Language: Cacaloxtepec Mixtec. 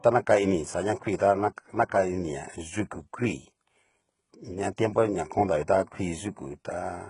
ta na kani ini xa na kuii ta naka ini na yuku kuii, ña tiempo ya kon davii ta kuii yuku, ta